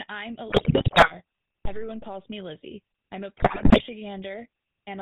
I'm Elizabeth Rahr. Everyone calls me Lizzie. I'm a proud Michigander and